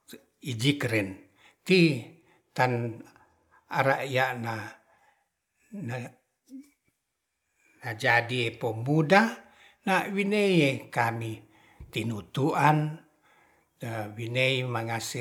ijik keren ti tan ara yana ajadi pombuda na wineiye kami tinutuan winei mangase